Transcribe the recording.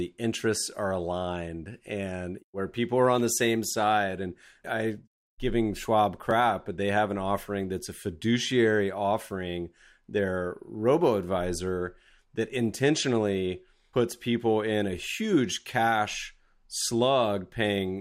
the interests are aligned and where people are on the same side. And I giving Schwab crap, but they have an offering that's a fiduciary offering, their robo advisor that intentionally puts people in a huge cash slug paying